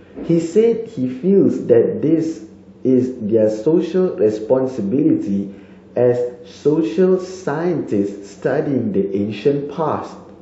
he said he feels that this is their social responsibility as social scientists studying the ancient past